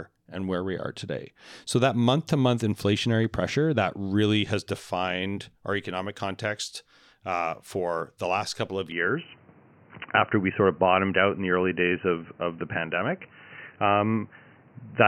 and where we are today. So that month to month inflationary pressure that really has defined our economic context uh, for the last couple of years after we sort of bottomed out in the early days of, of the pandemic. Um, that